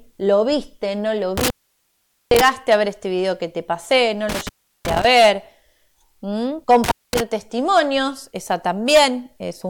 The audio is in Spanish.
¿Lo viste, no lo ¿Llegaste a ver este video que te pasé, no ver? ¿Mm? Compartir testimonios, esa también es